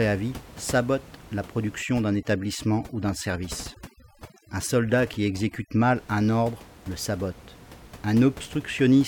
préavis, sabote la production d'un établissement ou d'un service. Un soldat qui exécute mal un ordre le sabote. Un obstructionnisme